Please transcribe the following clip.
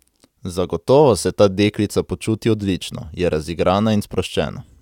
Zagotovo se ta deklica počuti odlično, je razigrana in sproščena.